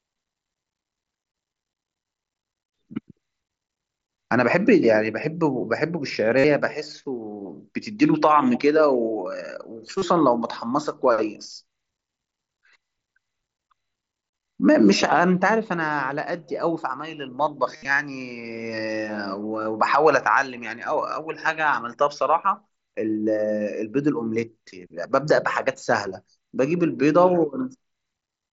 انا بحب يعني بحبه بحبه بالشعريه بحسه بتديله طعم كده و- وخصوصا لو متحمصه كويس ما- مش انت عارف انا على قدي قوي في عمايل المطبخ يعني و- وبحاول اتعلم يعني أو اول حاجه عملتها بصراحه ال- البيض الاومليت ببدا بحاجات سهله بجيب البيضه و-